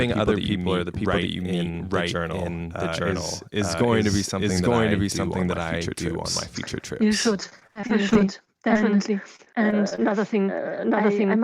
other people or the people that you meet write in the journal uh, is is going to be something that I do on my future trips. You should definitely. And uh, another thing I, I